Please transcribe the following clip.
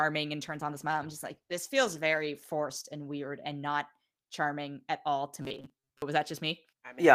charming and turns on the smile, I'm just like, this feels very forced and weird and not charming at all to me. But was that just me? yeah,